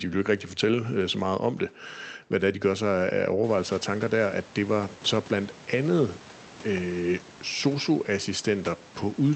de vil jo ikke rigtig fortælle øh, så meget om det, hvad det er, de gør sig af overvejelser og tanker der, at det var så blandt andet øh, socioassistenter på